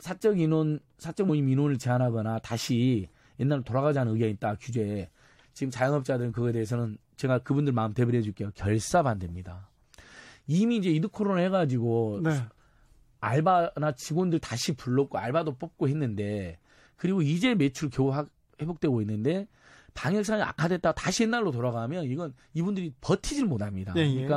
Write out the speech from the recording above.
사적 인원, 사적 모임 인원을 제한하거나 다시 옛날로 돌아가자는 의견이 있다 규제에 지금 자영업자들은 그거에 대해서는 제가 그분들 마음 대변해 줄게요. 결사 반대입니다. 이미 이제 이드 코로나 해가지고 네. 알바나 직원들 다시 불렀고 알바도 뽑고 했는데 그리고 이제 매출 겨우 회복되고 있는데 방역 상이 악화됐다가 다시 옛날로 돌아가면 이건 이분들이 버티질 못합니다. 네, 그러니까